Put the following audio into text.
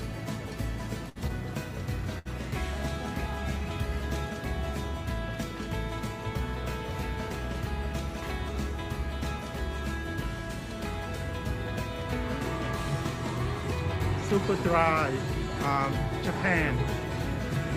Super dry, um, Japan.